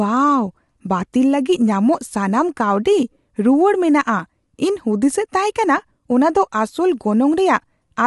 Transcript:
ᱳᱣᱟᱣ ! ᱵᱟᱹᱛᱤᱞ ᱞᱟᱹᱜᱤᱫ ᱧᱟᱢᱚᱜ ᱥᱟᱱᱟᱢ ᱠᱟᱹᱣᱰᱤ ᱨᱩᱣᱟᱹᱲ ᱢᱮᱱᱟᱜᱼᱟ, ᱤᱧ ᱦᱩᱫᱤᱥᱮᱫ ᱛᱟᱦᱮ ᱠᱟᱱᱟ ᱚᱱᱟ ᱫᱚ ᱟᱥᱚᱞ ᱜᱚᱱᱚᱝ ᱨᱮᱭᱟᱜ